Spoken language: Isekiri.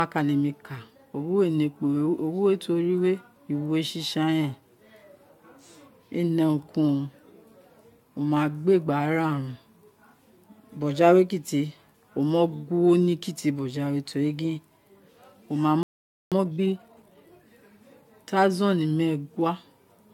ka nemi ka, ogho ee ne ekpo, egbe ti wo ri we iwe sisan ren ene urun ki urun wo ma gbe e gba ra ra run bojoghawe kiti o mo guo ni kiti bojoghawe teri gin, wo ma mo gbe thousand mee gua